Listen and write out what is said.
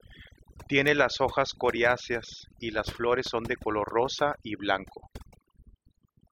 Tiene las hojas coriáceas y las flores son de color rosa y blanco.